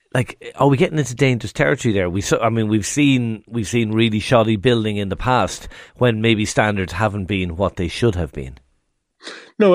Like, are we getting into dangerous territory there? We, so, I mean, we've seen we've seen really shoddy building in the past when maybe standards haven't been what they should have been. No,